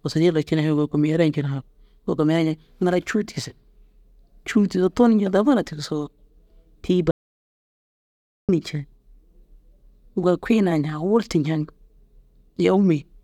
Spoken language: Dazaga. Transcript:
osunur ñire komii ai ra ncinawug goyi komii ai ra ncinawug ŋila na cûu tigisu. Cûu tigisoo tugun cener bara tigisoo tîi dînni nceŋ goyi kui nawu nceŋ wurtu nceŋi ya ûmmi